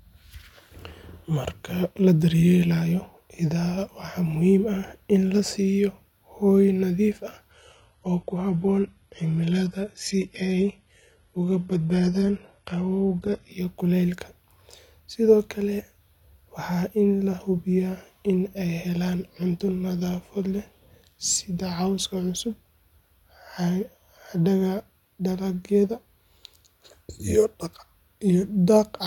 Marka la daryeelayo idaha, waxaa muhiim ah in la siiyo hoy nadiif ah oo ku habboon cimilada si ay uga badbaadaan qabowga iyo kuleylka. Sidoo kale, waa in la hubiyaa in ay helaan cunto nafaqo leh sida cawska cusub, hadhaaga dalagyada iyo daaq